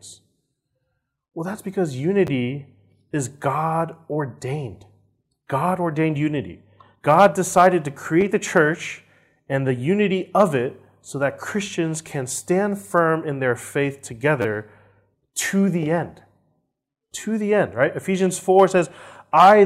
Well, that's because unity is God ordained. God ordained unity. God decided to create the church and the unity of it so that Christians can stand firm in their faith together to the end. To the end, right? Ephesians 4 says, I,